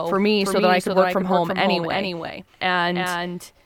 for me so that I could work from home anyway. And